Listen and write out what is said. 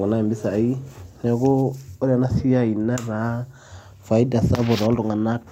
iltung'anak impisai. Neeku ore ena siai netaa faida sapuk tooltung'anak